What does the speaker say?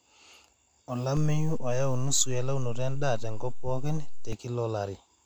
olameyu oyau nusu elaunoto edaa te nkop pookin te Kila olari